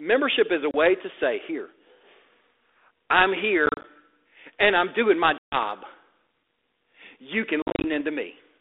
Membership is a way to say, here, I'm here and I'm doing my job. You can lean into me.